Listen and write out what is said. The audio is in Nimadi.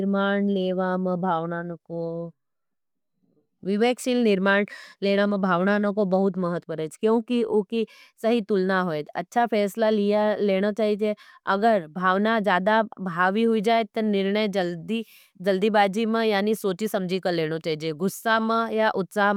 विवेक्षिल निर्मान्ड लेना में भावणानों को बहुत महत्व रहे। क्योंकि उकी सही तुलना होई। अच्छा फेसला लिए लेना चाहि, अगर भावना जादा भावी हुई जाए, तो निर्णय जल्दीबाजी में यानी सोची समझी का लेना चाहिज। गुस्सो में जा जल्द बाजी